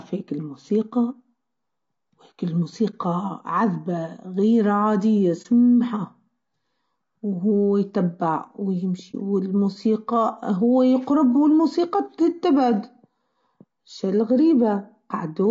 فيك الموسيقى و هيك الموسيقى عذبه غير عاديه سييمحه و هو يتبع و يمشي و الموسيقى هو يقرب و الموسيقى تبعد شئ غريبه عدو